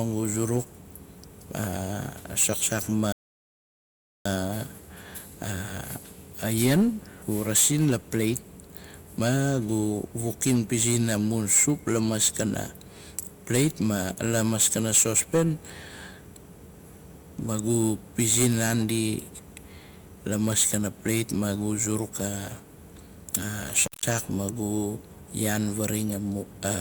gu zuruk a saksak ma a yan, gu rasin la pleit magu vukin pizin a mun sup lamaskana, pleit ma lamaskana sospen. Magu pizin naandi lamaskana pleit, magu zuruk a saksak magu yan faraxain a mun